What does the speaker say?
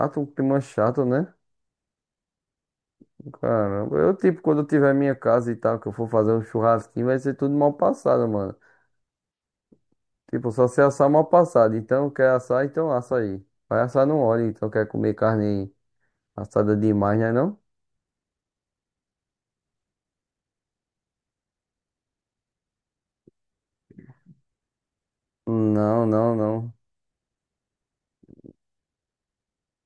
chato, um clima chato, né? Caramba, eu tipo, quando eu tiver minha casa e tal, que eu for fazer um churrasquinho, vai ser tudo mal passado, mano. Tipo, só se assar mal passado. Então, quer assar, então assa aí. Vai assar no óleo, então quer comer carne assada demais, né não? Não, não, não.